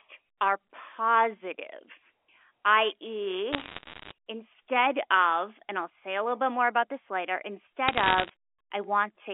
are positive, i.e., instead of, and I'll say a little bit more about this later, instead of, I want to